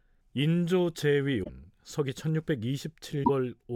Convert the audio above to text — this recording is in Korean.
인조 제위 서기 1627년 10월